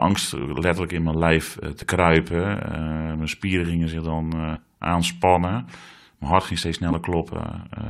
angst letterlijk in mijn lijf eh, te kruipen. mijn spieren gingen zich dan aanspannen. Mijn hart ging steeds sneller kloppen.